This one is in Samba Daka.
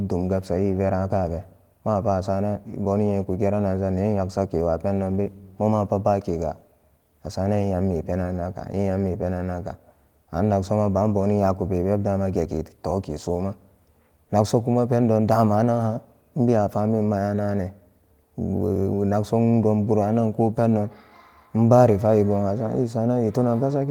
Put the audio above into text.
dumgabsan e vera kaben mapa asanan boni nyekugeranansa ne nyeksa kewa pendon be momapa ba kega asanan e nyamme penanan ka e nyamme penannanka anagsoma ba boni nyakube bebdama geke toke soma nagsokuma pendon damanaha inbewa famin ma nyanagane wonakso wundon buranan ko pendon inbanfarigo asa-e sanan e tunanve sake